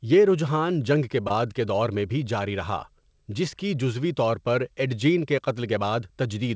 یہ رجحان جنگ کے بعد کے دور میں بھی جاری رہا، جس کی جزوی طور پر ایڈ جین کے قتل کے بعد تجدید